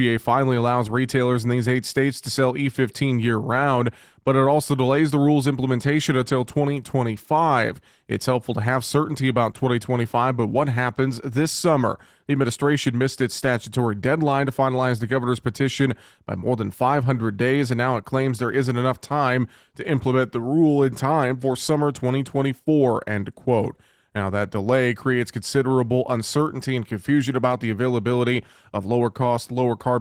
EPA finally allows retailers in these eight states to sell E15 year round, but it also delays the rule's implementation until 2025. It's helpful to have certainty about 2025, but what happens this summer? The administration missed its statutory deadline to finalize the governor's petition by more than 500 days, and now it claims there isn't enough time to implement the rule in time for summer 2024. End quote. Now, that delay creates considerable uncertainty and confusion about the availability of lower cost, lower carbon